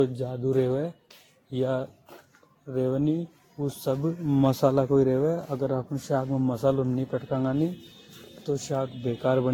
आफ़न शाग़ में मसालों नि पट का गा तो साग साव नि